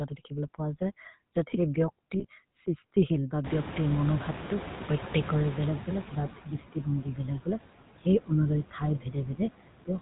थकतरे के भोले पहजे। ज थेके ब्यक्तिर् सेश्ति हिल् भ ब्यक्तिर् मोनो भप्तु। पति तेक् करि भेलेक् भेलेक् भ दिस्तिभौन् के भेलेक् भेलेक्। हे ओन जरि थै भेदे भेदे। ते